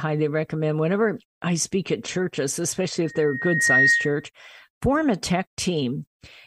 highly recommend whenever I speak at churches, especially if they're a good-sized church, form a tech team